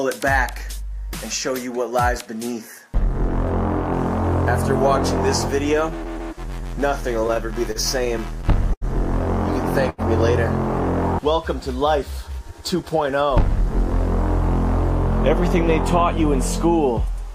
it back and show you what lies beneath. After watching this video, Nothing will ever be the same. You can thank me later. Welcome to Life 2.0. Everything they taught you in school,